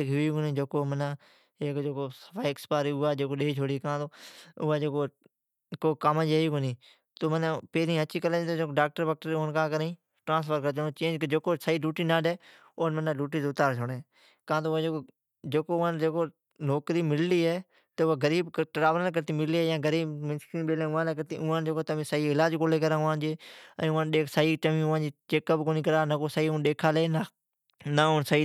دوایا ھوی کو جکو ڈئی پچھی کو ایکسپائیر ھئی اوا ڈی کاتو اوا کماجی ھی کو مین کا کرین تو جکو ڈھوٹی سئی نا کری اون اتار چھو ڑی ، کاتو اوا جکو نوکری ملی ھی اوا اوا غریبا جی لی کرتو ملی ھی این تممی نا سئی چئیک کر نا تمی